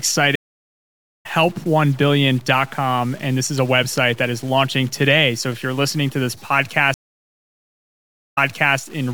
excited help1billion.com. And this is a website that is launching today. So, if you're listening to this podcast in